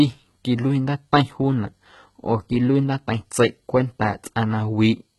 quiluii ndaateiⁿ juunaꞌ oo quiluii ndaateiⁿ tseiꞌ cwentaaꞌ tsꞌaⁿ wiiꞌ,